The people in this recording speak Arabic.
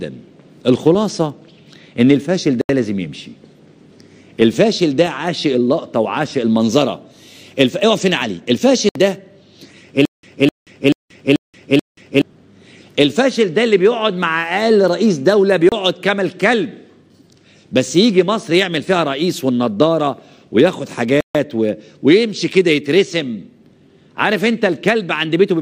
الخلاصه ان الفاشل ده لازم يمشي الفاشل ده عاشق اللقطه وعاشق المنظره الف... اوعى فين عليه الفاشل ده اللي الفاشل ده اللي بيقعد مع اقل رئيس دوله بيقعد كما الكلب بس يجي مصر يعمل فيها رئيس والنضاره وياخد حاجات و... ويمشي كده يترسم عارف انت الكلب عند بيته بيبقى